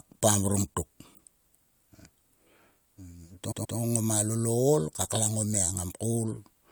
pam vrongtok. To ngoma lol o ool ka klang o mia ngam koul